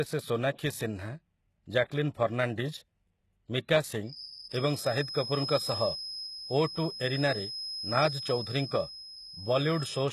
ସେ ସୋନାକ୍ଷୀ ସିହ୍ନା, ଜ୍ୟାକ୍ଲିନ୍ ଫର୍ଣ୍ଣାଣ୍ଡିଜ୍, ମିକା ସିଂ ଏବଂ ଶାହିଦ୍ କପୁର୍‌ଙ୍କ ସହ 'ଓ ଟୁ' ଏରିନାରେ ନାଜ୍ ଚୌଧୁରୀଙ୍କ 'ବଲିଉଡ୍